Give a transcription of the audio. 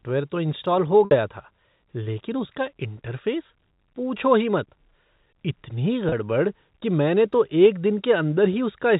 तो इंस्टॉल हो गया था लेकिन उसका इंटरफ़ेस, पूछो ही मत! इतनी गड़बड़ कि मैंने तो एक दिन के अंदर ही उसका